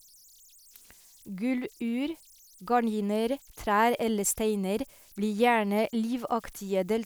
Gulvur, gardiner, trær eller steiner blir gjerne livaktige